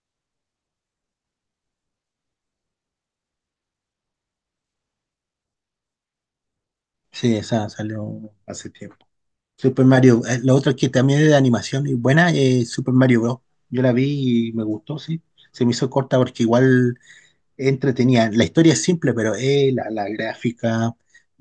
sí, esa salió hace tiempo. Super Mario, eh, la otra que también es de animación y buena es Super Mario Bros. Yo la vi y me gustó, sí. Se me hizo corta porque igual entretenía. La historia es simple, pero eh, la, la gráfica,